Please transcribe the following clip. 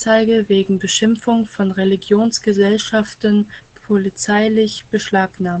wegen Beschimpfung von Religionsgesellschaften polizeilich beschlagnahmt.